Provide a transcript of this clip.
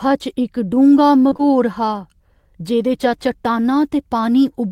च इक डूंह्गा मघोर हा जेह्‌दे चा चट्टानां ते पानी